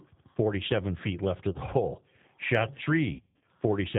47 feet left of hole. Shot three, 47